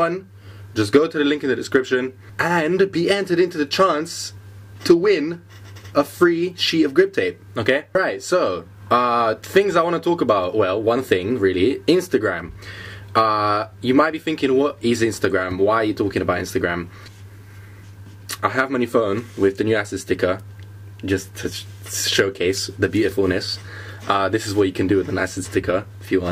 one, just go to the link in the description and be entered into the chance to win a free sheet of grip tape, okay? Right, so uh, things I want to talk about. Well, one thing really, Instagram. Uh, you might be thinking, what is Instagram? Why are you talking about Instagram? I have my new phone with the new ASID sticker, just to sh showcase the beautifulness. Uh, this is what you can do with an ASID sticker if you want.